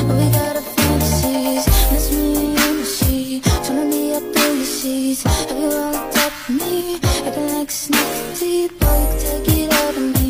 but we got our fantasies. And it's me and you, she. Trying to be up through your sheets. Have you all up me? Acting like it's not deep, like